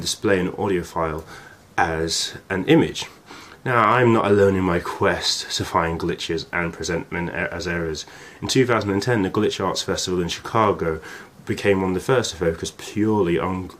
display an audio file as an image. Now, I'm not alone in my quest to find glitches and present them eh, as errors. In 2010, the Glitch Arts Festival in Chicago became one of the first to focus purely on